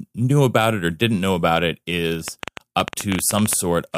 knew about it or didn't know about it is up to some sort